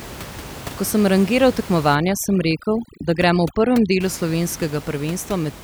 Ko sem rangiral tekmovanja, sem rekel, da gremo v prvem delu slovenskega prvenstva med